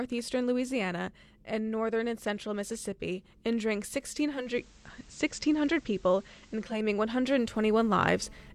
northeastern Louisiana and northern and central Mississippi, injuring 1,600, 1,600 people and claiming 121 lives,